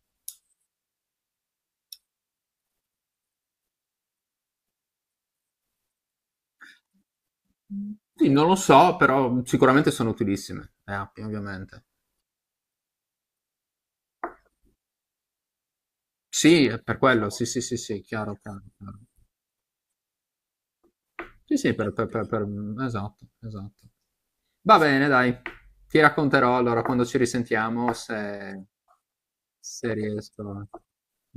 Sì, non lo so, però mhmm, sicuramente sono utilissime le app, ovviamente. Sì, è per quello, sì, sì, sì, sì, chiaro, chiaro, chiaro. Sì, sì, per, per- per- per- mhmm, esatto, esatto. Va bene, dai, ti racconterò allora quando ci risentiamo se, se riesco.